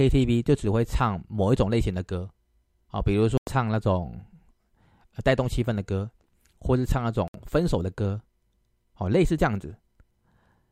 KTV 就只会唱某一种类型的歌，啊，比如说唱那种带动气氛的歌，或是唱那种分手的歌，哦，类似这样子。